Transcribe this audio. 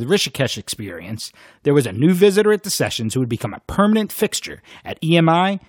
the Rishikesh experience, there was a new visitor at the sessions who would become a permanent fixture at EMI,